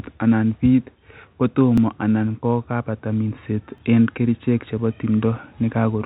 Suut/piit kotomo anan kogabata minset en kerichek chebo timdo nekagorut